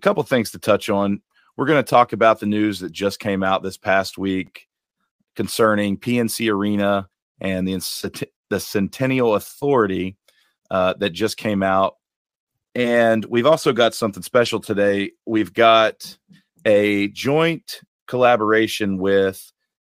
couple things to touch on. We're going to talk about the news that just came out this past week concerning PNC Arena and the the Centennial Authority uh, that just came out and we've also got something special today. We've got a joint collaboration with